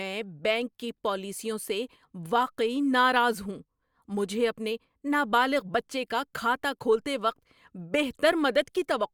‏میں بینک کی پالیسیوں سے واقعی ناراض ہوں۔ مجھے اپنے نابالغ بچے کا کھاتہ کھولتے وقت بہتر مدد کی توقع